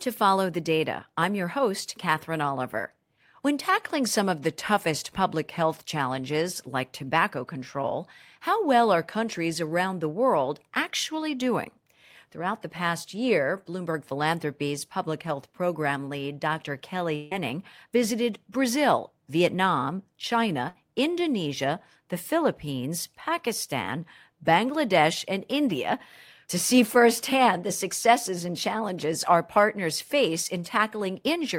to Follow the Data. I'm your host, Katherine Oliver. When tackling some of the toughest public health challenges, like tobacco control, how well are countries around the world actually doing? Throughout the past year, Bloomberg Philanthropies public health program lead Dr. Kelly Henning visited Brazil, Vietnam, China, Indonesia, the Philippines, Pakistan, Bangladesh, and India to see firsthand the successes and challenges our partners face in tackling injuries